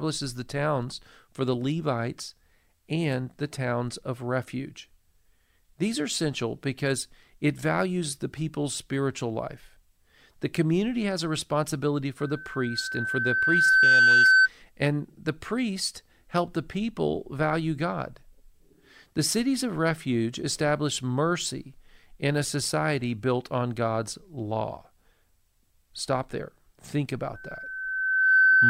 establishes the towns for the Levites and the towns of refuge. These are essential because it values the people's spiritual life. The community has a responsibility for the priest and for the priest families, and the priest helped the people value God. The cities of refuge establish mercy in a society built on God's law. Stop there. Think about that.